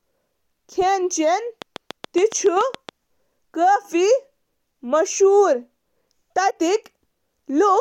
اَہَم کھٮ۪ن، ییٚلہِ زن بنٛگلہ دیشَس منٛز